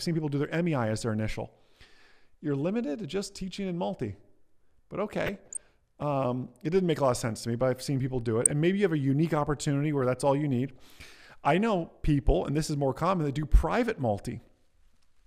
seen people do their MEI as their initial. You're limited to just teaching in multi. But okay. Um, it didn't make a lot of sense to me, but I've seen people do it. And maybe you have a unique opportunity where that's all you need. I know people, and this is more common, that do private multi.